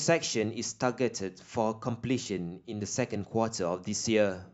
transaction is targeted for completion in the second quarter of this year